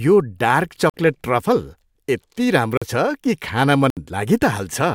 यो dark chocolate truffle यत्ति राम्रो छ किखान मन लागी त हाल्छ।